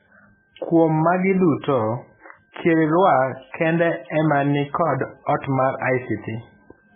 Kuom magi duto, Kirirwa kende emanikod ot mar ICT.